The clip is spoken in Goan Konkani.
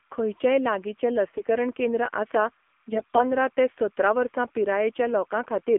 खंयचेंय लागींचें लसीकरण केंद्र आसा जें पंदरा ते सतरा वर्सां पिरायेच्या लोकां खातीर